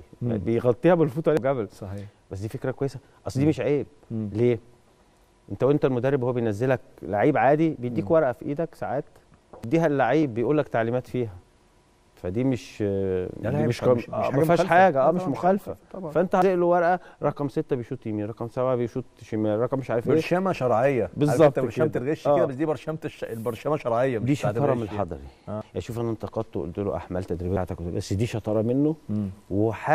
مم. بيغطيها بالفوطه ليه جبل صحيح بس دي فكره كويسه اصل دي مش عيب مم. ليه انت وانت المدرب وهو بينزلك لعيب عادي بيديك ورقه في ايدك ساعات تديها للعيب بيقول لك تعليمات فيها فدي مش دي مش, مش, آه، ما فيهاش حاجه اه مش مخالفه فانت لازق له ورقه رقم ستة بيشوط يمين رقم سبعة بيشوط شمال رقم مش عارف ايه برشامه شرعيه بالظبط برشامه الغش كده آه. بس دي برشامه الش... البرشامه شرعيه مش دي شطاره من يعني. الحضري آه. يعني شوف انا انتقدته قلت له احمال تدريبيه بتاعتك بس دي شطاره منه مم. وحاجه